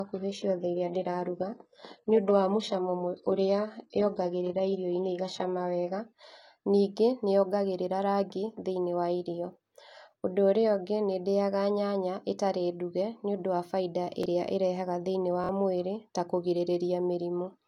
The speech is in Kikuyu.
hakuhĩ ciothe iria ndĩraruga, nĩ ũndũ wa mũcamo mwe ũrĩa yongagĩrĩra irio-inĩ igacama wega, ningĩ nĩyongagĩrĩra rangi thĩinĩ wa irio, ũndũ ũrĩa ũngĩ nĩ ndĩyaga nyanya ĩtarĩ nduge, nĩũndũ wa bainda ĩrĩa ĩrehaga thĩinĩ wa mwĩrĩ, ta kũgirĩrĩria mĩrimũ,